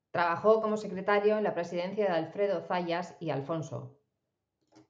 Trabajó como secretario en la presidencia de Alfredo Zayas y Alfonso.